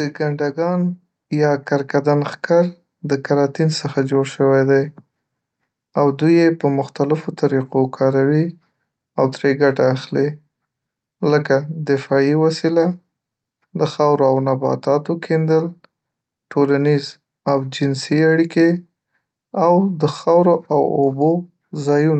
ګندګان او یا کرکدن ښکر د کیراتین څخه جوړ شوی دی او دوي يې په مختلفو طریقو کاروي او ترې ګټه اخلی لکه دفاعی وسیله، د خاورو او نباتاتو کیندل، ټولنیز او جنسي اړیکي او د خاورو او ابو ځایونه